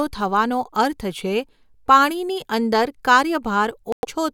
થવાનો અર્થ છે, પાણીની અંદર કાર્યભાર ઓછો